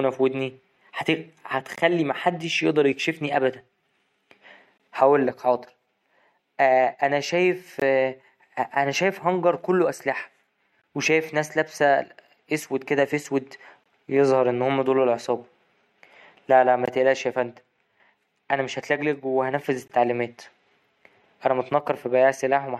في ودني هت ـ هتخلي محدش يقدر يكشفني ابدا هقولك حاضر أـ أنا شايف ـ أنا شايف هنجر كله أسلحه وشايف ناس لابسه أسود كده في أسود يظهر إن هما دول العصابة لا لا متقلقش يا فندم أنا مش هتلجلج وهنفذ التعليمات أنا متنكر في